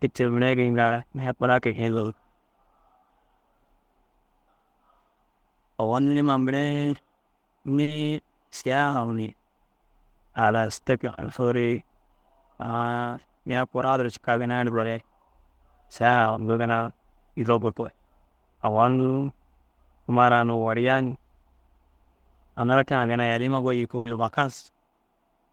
Itir mire geyinga niĩya kuraa ke geyindin. Ogon niĩma mire niĩ siyaaha u ni halas te ke tigisoore aã niĩya kuraa duro cikaa ginna erdiere siyaha hundu ginna ogon amma ara woriya aŋ rakiŋa ginna yalii ma goyi kôomil vakans